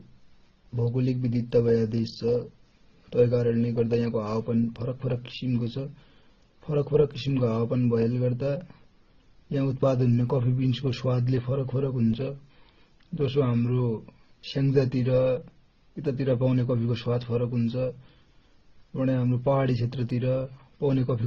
भौगोलिक बिविधता भया देश छ। तै कारण ले गर्दा या को हावापानि ले फरक फरक किसिम को छ। फरक फरक किसिमको हावापानि भ​एले गर्दा या उत्पादन हुने कफि को स्वाद ले फरक फरक हुन्छ। जसो हम्रो स्याञा तिर पाइने कफि को स्वाद फरक हुन्छ, अनि हमरो पहाडी क्षेत्र तिर पौने कफी